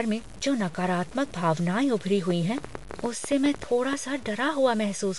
में जो नकारात्मक भावनाएँ उभरी हुई हैं उससे मैं थोड़ा सा डरा हुआ महसूस